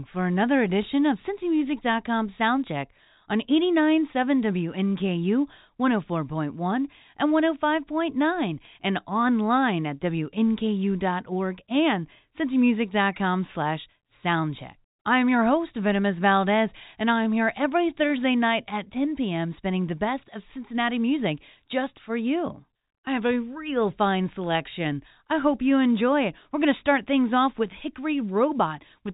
for another edition of CincyMusic.com Soundcheck on 89.7 WNKU, 104.1 and 105.9, and online at WNKU.org and CincyMusic.com slash soundcheck. I am your host, Venomous Valdez, and I am here every Thursday night at 10 p.m. spinning the best of Cincinnati music just for you. I have a real fine selection. I hope you enjoy it. We're going to start things off with Hickory Robot with